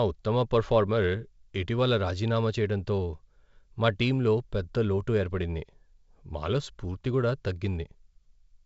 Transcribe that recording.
ఉత్తమ పెరఫార్మర్ ఇటీవల రాజీనామా చెయ్యడంతో మా టీంలో పెద్ద లోటు ఏర్పడింది, మాలో స్ఫూర్తి కూడా తగ్గింది.